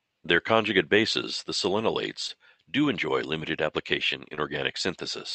Their conjugate bases, the selenolates, do enjoy limited applications in organic synthesis.